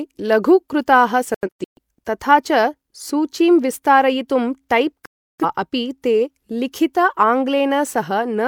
लघूकृताः सन्ति तथा च सूचीं विस्तारयितुं टैप् अपि ते लिखित आङ्ग्लेन सह न